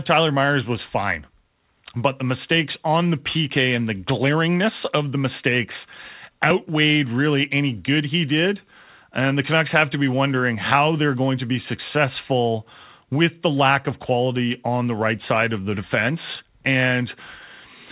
Tyler Myers was fine. But the mistakes on the PK and the glaringness of the mistakes outweighed really any good he did. And the Canucks have to be wondering how they're going to be successful with the lack of quality on the right side of the defense. And